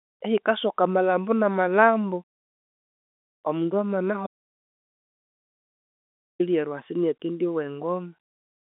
eyikasoka amalhambu na malhambu, omundu amanabiriholha noyuli erwasa inakindowa engoma,